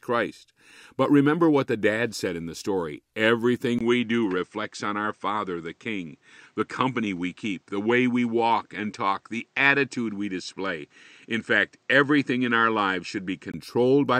Christ. But remember what the dad said in the story everything we do reflects on our father, the king, the company we keep, the way we walk and talk, the attitude we display. In fact, everything in our lives should be controlled by